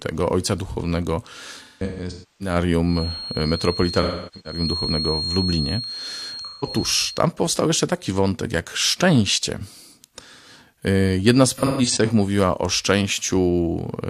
tego, ojca duchownego e, seminarium, e, metropolitalnego seminarium duchownego w Lublinie. Otóż tam powstał jeszcze taki wątek jak szczęście. E, jedna z panelistek mówiła o szczęściu,